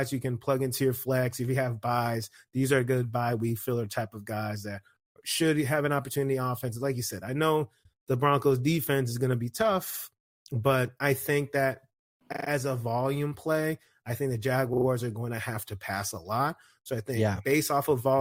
you can plug into your flex if you have buys. These are good buy we filler type of guys that should have an opportunity offense. Like you said, I know the Broncos defense is going to be tough, but I think that as a volume play, I think the Jaguars are going to have to pass a lot. So I think yeah. based off of volume